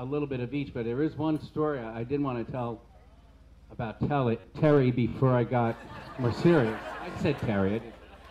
a, little bit of each, but there is one story I, did did want to tell about tell Terry before I got more serious. I said Terry. I